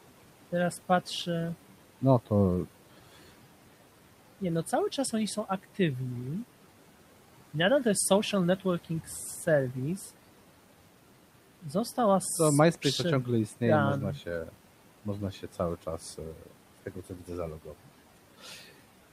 Teraz patrzę. No to. Nie, no cały czas oni są aktywni. Nadal to jest social networking service. Została. Co MySpace to ciągle istnieje, i można się, można się cały czas e, z tego co widzę zalogować. Więc...